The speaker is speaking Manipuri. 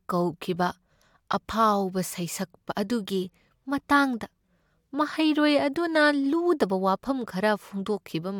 ꯀꯧꯈꯤꯕ ꯑꯐꯥꯎꯕ ꯁꯩꯁꯛꯄ ꯑꯗꯨꯒꯤ ꯃꯇꯥꯡꯗ ꯃꯍꯩꯔꯣꯏ ꯑꯗꯨꯅ ꯂꯨꯗꯕ ꯋꯥꯐꯝ ꯈꯔ ꯐꯣꯡꯗꯣꯛꯈꯤꯕ